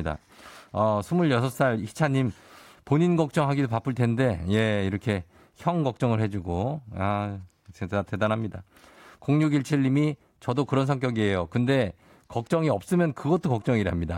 어, 26살 희찬님 본인 걱정하기도 바쁠 텐데, 예, 이렇게 형 걱정을 해주고, 아, 진짜 대단합니다. 0617님이 저도 그런 성격이에요. 근데 걱정이 없으면 그것도 걱정이랍니다.